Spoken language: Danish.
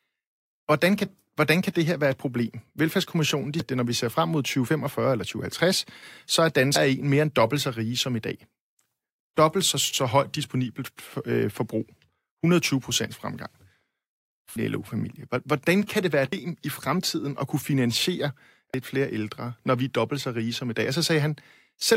hvordan kan, hvordan kan det her være et problem? Velfærdskommissionen de at når vi ser frem mod 2045 eller 2050, så er danskerne en mere end dobbelt så rige som i dag. Dobbelt så, så højt disponibelt for, øh, forbrug. 120 procents fremgang for almindelig LO-familie. Hvordan kan det være et problem i fremtiden at kunne finansiere, at lidt flere ældre, når vi er dobbelt så rige som i dag? Og så sagde han, selvom